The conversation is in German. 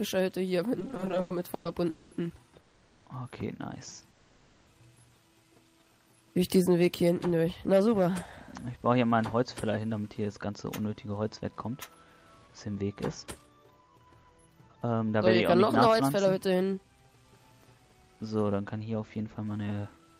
Fischerhütte hier nur damit verbunden. Okay, nice. Durch diesen Weg hier hinten durch. Na super. Ich baue hier mal einen Holzfäller hin, damit hier das ganze unnötige Holz wegkommt, was im Weg ist. Ähm, da so, werde ich auch kann noch eine Holzfällerhütte hin. So, dann kann hier auf jeden Fall meine